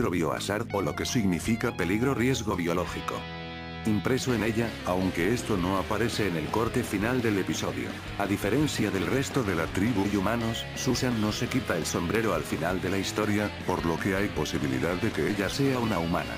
biohazard o lo que significa peligro riesgo biológico impreso en ella, aunque esto no aparece en el corte final del episodio. A diferencia del resto de la tribu y humanos, Susan no se quita el sombrero al final de la historia, por lo que hay posibilidad de que ella sea una humana.